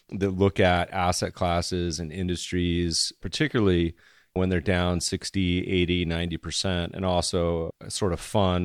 that look at asset classes and industries, particularly when they're down 60, 80, 90%, and also sort of fun